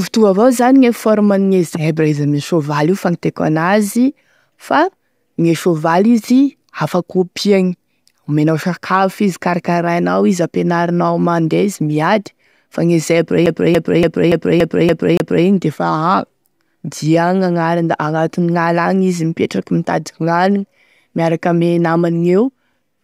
Mitovitovy avao zany e forme e zebra izy ame soavaly io fagnenteako anazy fa gne soavaly izy afaky ompiagny, omenao sakafo izy karakarainao izy hampianarinao mandeha izy miady fa gne zebra igny da efa agny dia agny gnagnarany da agnatin'ny ala agny izy mipetraky mitady gnaniny miaraka ame namany eo